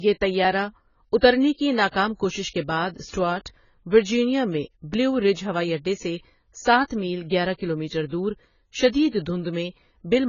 یہ طیارہ اترنے کی ناکام کوشش کے بعد سٹورٹ، ورجینیا میں بلیو رج ہوائی اڈے سے سات میل گیارہ کلومیٹر دور شدید دھند میں بل